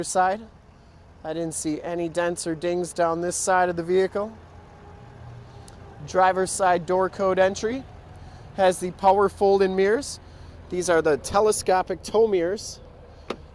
side. I didn't see any dents or dings down this side of the vehicle. Driver's side door code entry has the power fold-in mirrors. These are the telescopic tow mirrors,